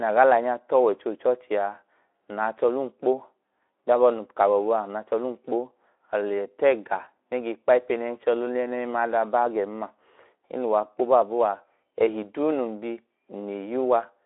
na ga l’ainya t’ọwọicho ichọọchi aa, nla chọ lum kpo, biobọ n ka gbọbu aa nl’achọlum kpo alọ le yoẹ t’ẹẹga n kpai pẹnẹnchẹ no l’ene ml’ada bagẹm maa eluwa kpo baabọọ a ẹhi duu num biaa nle yua